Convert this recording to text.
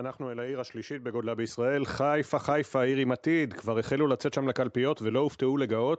אנחנו אל העיר השלישית בגודלה בישראל, חיפה חיפה עיר עם עתיד, כבר החלו לצאת שם לקלפיות ולא הופתעו לגאות,